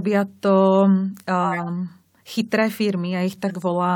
Robia to um, chytré firmy, ja ich tak volám,